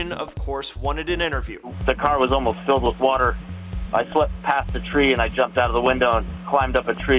of course, wanted an interview. The car was almost filled with water I slipped past a tree and I jumped out of the window and climbed up a tree.